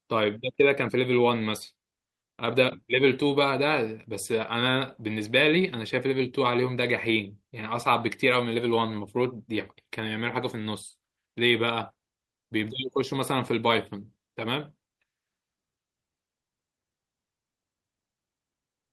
طيب ده كده كان في ليفل 1 مثلا أبدأ ليفل 2 بقى ده بس أنا بالنسبة لي أنا شايف ليفل 2 عليهم ده جحيم يعني أصعب بكتير أوي من ليفل 1 المفروض دي كانوا يعملوا حاجة في النص ليه بقى؟ بيبدأوا يخشوا مثلا في البايثون تمام؟